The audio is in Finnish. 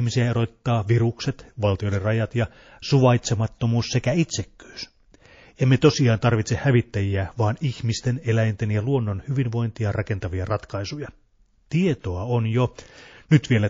ihmisiä erottaa virukset, valtioiden rajat ja suvaitsemattomuus sekä itsekkyys. Emme tosiaan tarvitse hävittäjiä, vaan ihmisten, eläinten ja luonnon hyvinvointia rakentavia ratkaisuja. Tietoa on jo. Nyt vielä